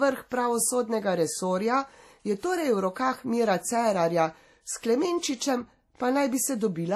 vrh pravosodnega resorja, je torej v rokah Mira Cerarja, s Klemenčičem pa naj bi se dobila